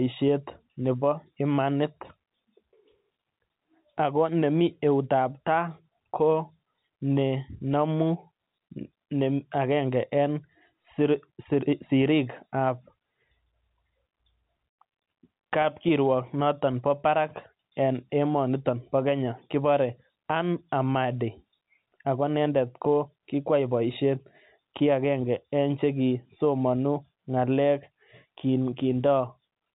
boisiet nebo imanit ako nemii eutab taa konenomu agenge en siriikab kapkirwok noton bo barak eng emoniton bo Kenya kibore Anne Amadi ako inendet kikwai boisiet ki agenge eng chekisomonu ngalek kindoo